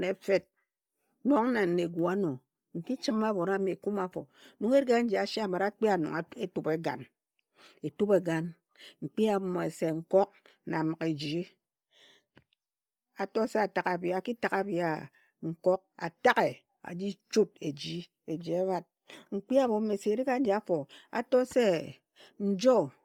efet, nong na negu ano nki chime abhon a me ekume afo. Nong erig aji a she a mire a kpi ut nong etuba egan, etub egan. Nkpi abho me se, nkok na mmigeji, ato se ataghe abhi, a ki taghe abhia, nkok ataghe a ji ehut eji, eji ebhat. Nkpi abho me se erig aji afo a to se njo